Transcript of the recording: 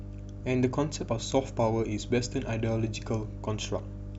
and the concept of soft power is Western ideological construct